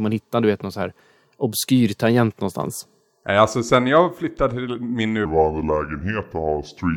man hitta, du vet, någon så här obskyr tangent någonstans. Alltså sen jag flyttade till min nuvarande lägenhet och har streamat